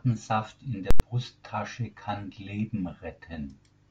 Tomatensaft in der Brusttasche kann Leben retten.